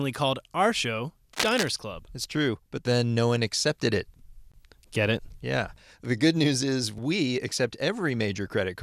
called our show Diners Club. It's true, but then no one accepted it. Get it? Yeah. The good news is we accept every major credit